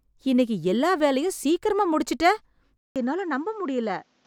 இன்னைக்கு எல்லா வேலையும் சிக்கிரமா முடுச்சுட்ட என்னால நம்ப முடியல